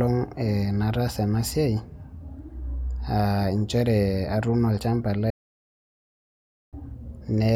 nataasa ena siai, ah nchere atuuno olshamba lai nee